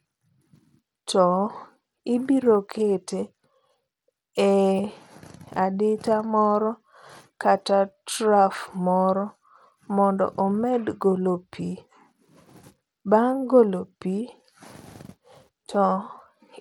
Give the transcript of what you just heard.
to ibirokete e adita moro kata trough moro mondo omed golo pi. Bang' golo pi to